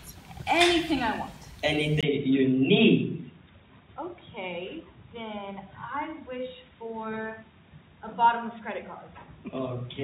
Anything I want. Anything you need. Okay, then I wish for a bottomless credit card. Okay,